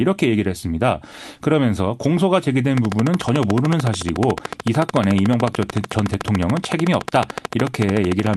이렇게 얘기를 했습니다. 그러면서 공소가 제기된 부분은 전혀 모르는 사실이고 이 사건에 이명박 전 대통령은 책임이 없다 이렇게 얘기를 하면서